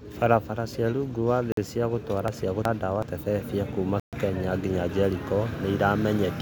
Barabara cĩa rũngũ wa thĩ cĩa gũtwara dawa cĩa gũtebebia kũma Kenya nginya Jerĩko nĩĩramenyekĩre